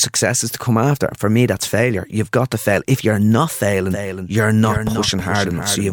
success is to come after. For me, that's failure. You've got to fail. If you're not failing, you're not pushing hard enough. So